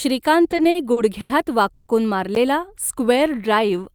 श्रीकांतने गुडघ्यात वाकून मारलेला स्क्वेअर ड्राईव्ह